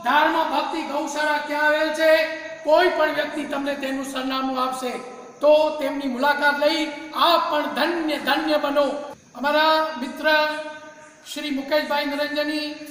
ધર્મ ભક્તિ ગૌશાળા ક્યાં આવેલ છે કોઈ પણ વ્યક્તિ તમને તેનું સરનામું આપશે તો તેમની મુલાકાત લઈ આપ પણ ધન્ય ધન્ય બનો અમારા મિત્ર શ્રી મુકેશભાઈ નરંજની